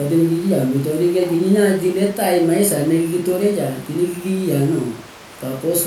Atotinah kichichah mitoh tehkey kinyinyah tinah leh tagh maisha hina kikitorechah tinih kikiyiyanih ooh taposwan